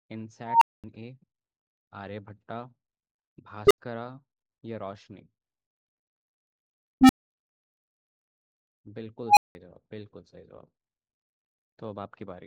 INSAT one A Aryabhata Bhaskara या रोशनी बिल्कुल जवाब बिल्कुल सही जवाब तो अब आपकी बारी